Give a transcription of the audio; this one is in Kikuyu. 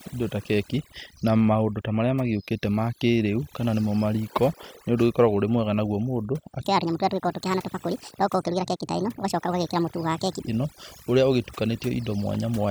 indo ta keki na maũndũ ta marĩa magĩũkĩte makĩrĩu kana nĩmo mariko nĩ ũndũ ũgĩkoragwo ũrĩ mwega. Naguo mũndũ akĩoyaga tũnyamũ tũrĩa tũgĩkoragwo tũhana tũbakũri, twa gũkorwo ũkĩrugĩra keki ta ĩno. Ũgacoka ũgagĩkĩra mũtu wa keki ĩno ũrĩa ũgĩtukanĩtio indo mwanya